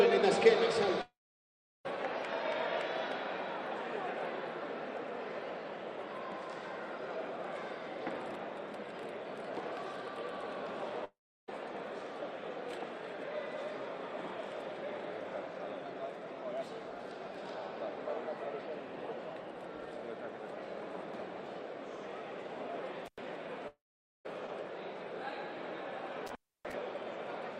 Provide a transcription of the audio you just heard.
eta azken saltoa.